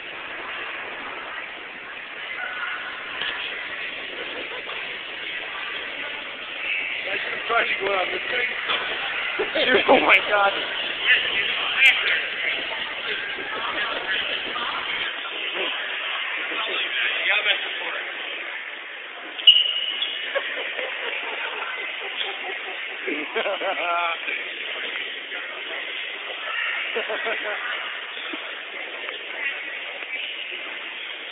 try to go out this thing. Dude, oh my god. you gotta make it for it. Ha ha ha.